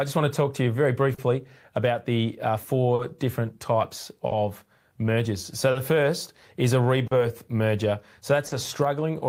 I just want to talk to you very briefly about the uh, four different types of mergers. So the first is a rebirth merger. So that's a struggling or